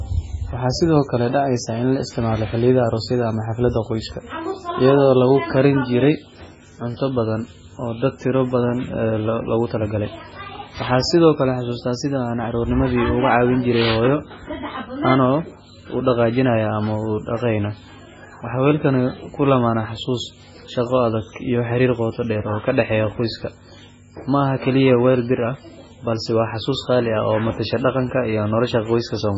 Waxaa sidoo kale dhacaysay in la isticmaalo xilliyada aroosyada ama xafladaha qoyska, iyadoo lagu karin jiray cunto badan oo dad tiro badan loogu talagalay. Waxaan sidoo kale xasuustaa sida aan carruurnimadii ugu caawin jirnay hooyo, anagoo u dhaqaajinayna ama u dhaqayna. Waxaa weelkan ku lammaan xusuus, shaqo adag, iyo xiriir qoto dheer oo ka dhexeeya qoyska. Ma aha oo kaliya weel bir ah, balse waa xasuus qaali ah oo matasha dhaqanka iyo nolosha qoyska